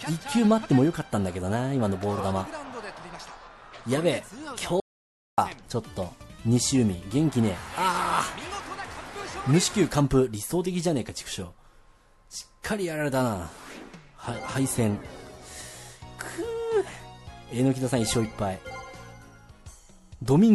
1球待ってもよかったんだけどな今のボール球やべえ今日かちょっと西海元気ねえああ無四球完封理想的じゃねえか畜生しっかりやられたなは敗戦くーえのきださん一勝1敗ドミン